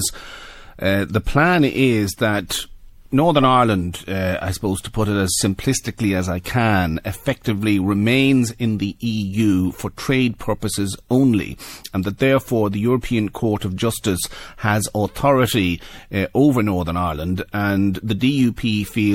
uh, the plan is that Northern Ireland, uh, I suppose to put it as simplistically as I can, effectively remains in the EU for trade purposes only, and that therefore the European Court of Justice has authority uh, over Northern Ireland, and the DUP feels